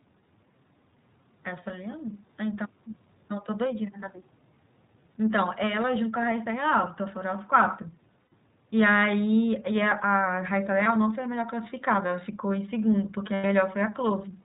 É australiana? Ah, então, não, tô doidinha na cabeça. Então, ela junto com a Raíssa Leal, então foram as quatro. E aí, e a, a Raíssa Leal não foi a melhor classificada, ela ficou em segundo, porque melhor foi a Clove.